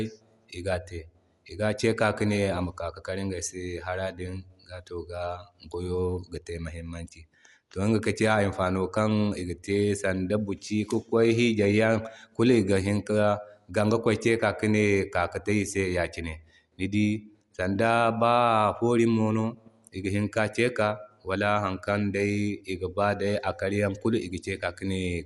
iga ce. Iga ce ki ka ki ne ama kar iŋgay se hara din satoga goyo ga te muhimmanci. To iga ka ci a imfano kan aga te sanda biki kikway hijay yan kulu iga hina ka danga ce kine kaki kway kite iri se ya kine. Ni dii sanda ba foori mo no iga hini ka ce ka wala har kan day igaba akaryaŋ kulu iga ke ka kine